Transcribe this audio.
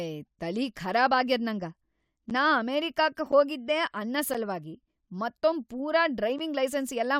ಏಯ್‌ ತಲಿಖರಾಬ್‌ ಆಗ್ಯದ್‌ ನಂಗ, ನಾ ಅಮೆರಿಕಾಕ್ಕ ಹೋಗಿದ್ದೆ ಅನ್ನ ಸಲ್ವಾಗಿ ಮತ್ತೊಮ್ ಪೂರಾ ಡ್ರೈವಿಂಗ್‌ ಲೈಸನ್ಸ್‌ ಎಲ್ಲಾ